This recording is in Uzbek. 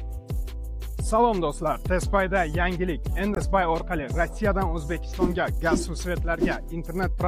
Salom do'stlar, Tespayda yangilik. Endi Tespay orqali Rossiyadan O'zbekistonga gaz svetlarga internet